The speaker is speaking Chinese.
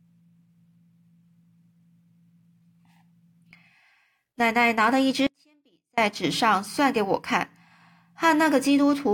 奶奶拿了一支在纸上算给我看，看那个基督徒